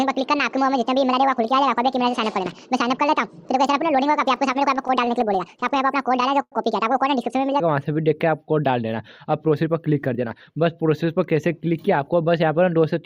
पर क्लिक करना आपके मोबाइल में जितना भी ईमेल आई होगा खुल के आ जाएगा आपको अभी एक ईमेल से साइनअप कर लेना मैं साइनअप कर लेता हूँ फिर देखो ऐसा अपना लोडिंग होगा अभी आपको सामने को आपको कोड डालने के लिए बोलेगा तो आपको यहाँ पर अपना कोड डालना है जो कॉपी किया था तो आपको कोड ना डिस्क्रिप्शन में मिल जाएगा वहाँ से भी देख के आप कोड डाल देना अब प्रोसेस पर क्लिक कर देना बस प्रोसेस पर कैसे क्लिक किया आपको बस यहाँ पर ना दो से